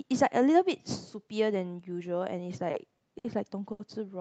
it's like a little bit soupier than usual and it's like it's like tonkotsu